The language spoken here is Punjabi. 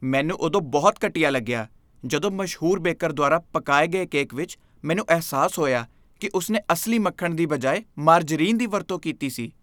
ਮੈਨੂੰ ਉਦੋਂ ਬਹੁਤ ਘਟੀਆ ਲੱਗਿਆ ਜਦੋਂ ਮਸ਼ਹੂਰ ਬੇਕਰ ਦੁਆਰਾ ਪਕਾਏ ਗਏ ਕੇਕ ਵਿੱਚ ਮੈਨੂੰ ਅਹਿਸਾਸ ਹੋਇਆ ਕਿ ਉਸਨੇ ਅਸਲੀ ਮੱਖਣ ਦੀ ਬਜਾਏ ਮਾਰਜਰੀਨ ਦੀ ਵਰਤੋਂ ਕੀਤੀ ਸੀ।